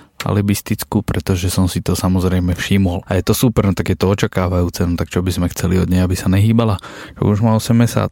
alibistickú, pretože som si to samozrejme všimol. A je to super, no tak je to očakávajúce, no tak čo by sme chceli od nej, aby sa nehýbala, už má 8 mesácov